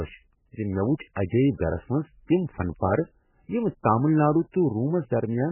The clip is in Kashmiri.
ز مےٚ وُچھ عجٲیب گرس منٛز تم فن پارٕ یم تامل ناڈوٗ تہٕ رومس درمیان